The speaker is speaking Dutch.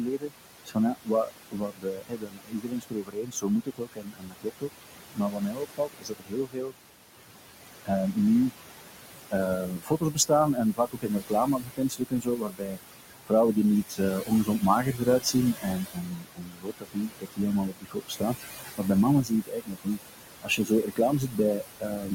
geleden, is van ja, wat, wat de, dan, iedereen is erover eens, zo moet het ook en, en dat klopt ook. Maar wat mij wel opvalt, is dat er heel veel ehm, nu eh, foto's bestaan en vaak ook in reclameadvertenties en zo, waarbij vrouwen die niet eh, ongezond mager eruit zien en, en, enzovoort, dat die, dat die helemaal op die foto staan. Maar bij mannen zie je het eigenlijk nog niet. Als je zo reclame ziet bij, um,